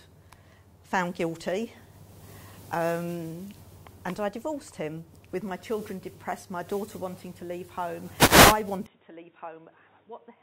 found guilty um, and I divorced him with my children depressed, my daughter wanting to leave home, I wanted to leave home. What the